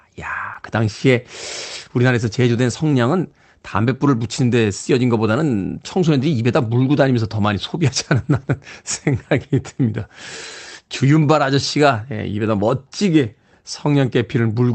야, 그 당시에 우리나라에서 제조된 성냥은 담뱃불을 붙이는데 쓰여진 것보다는 청소년들이 입에다 물고 다니면서 더 많이 소비하지 않았나는 하 생각이 듭니다. 주윤발 아저씨가 예, 입에다 멋지게 성냥 개피를 물고